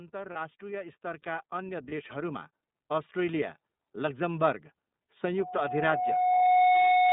अन्तर्राष्ट्रिय स्तरका अन्य देशहरूमा अस्ट्रेलिया, लक्जमबर्ग, संयुक्त अधिराज्य, संयुक्त